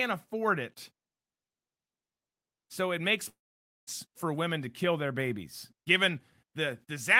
afford it. So it makes sense for women to kill their babies. Given the disastrous